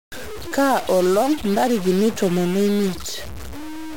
kaa olong' ntarikini tomon omiet